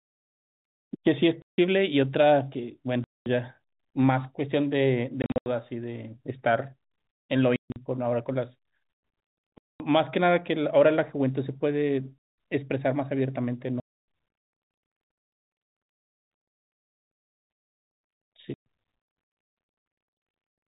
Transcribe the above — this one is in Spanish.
que sí es posible y otra que, bueno, ya más cuestión de, de modas y de estar en lo in con ahora con las, más que nada que la- ahora la juventud se puede expresar más abiertamente, ¿no? Sí,